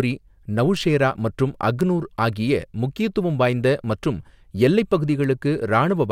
நவுஷேரா மற்றும் அக்னூர் ஆகிய முக்கியத்துவம் வாய்ந்த மற்றும் எல்லைப் பகுதிகளுக்கு இராணுவ